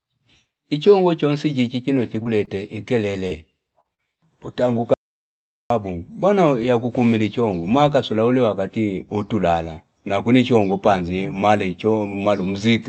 Ichongo chonsi chichi chino chikuleka utenge ukasule kwasababu mbona yakukumila inchongo umakabila uliwakati utuilala nakuno inchongo panzi mala mziki